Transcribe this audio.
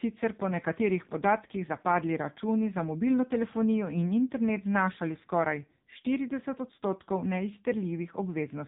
sicer po nekaterih podatkih zapadli računi za mobilno telefonijo in internet znašali skoraj štirideset odstotkov neizterljivih obveznosti.